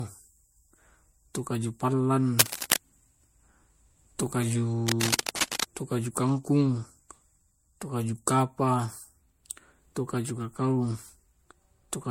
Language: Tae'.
tu kaju pallang, tu kaju tu kaju kangkung, tu kaju kapa, tu kaju kakao, tu